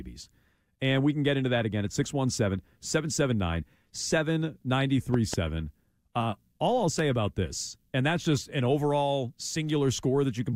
babies? And we can get into that again at 617 779 7937. Uh, all I'll say about this, and that's just an overall singular score that you can